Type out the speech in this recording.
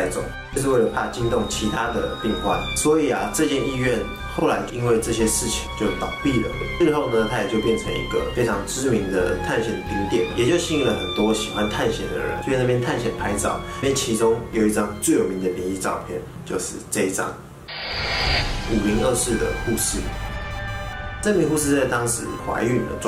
走，就是为了怕惊动其他的病患。所以啊，这间医院。后来因为这些事情就倒闭了。最后呢，它也就变成一个非常知名的探险景点，也就吸引了很多喜欢探险的人去那边探险拍照。因为其中有一张最有名的灵异照片，就是这一张。五零二室的护士，这名护士在当时怀孕的